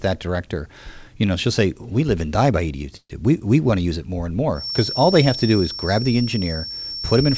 that director, you know she'll say we live and die by YouTube. We we want to use it more and more because all they have to do is grab the engineer, put him in front of a